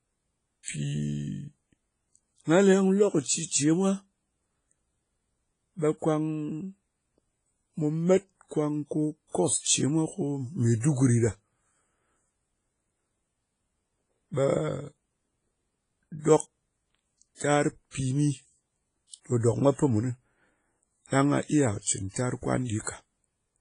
pi gha leng lokaci ci mwa, ɓa kwang mu mat kwang nko cos ce mwak ko maiduguri ɗa, ɓa'a ɗok tar pimi ko dok mwa pinmu, ɗang gha iya cin tar kwan ɗi ka